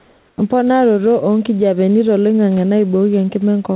Emponaroto oonkijapeni toloing'ang'e naibooki enkima enkop.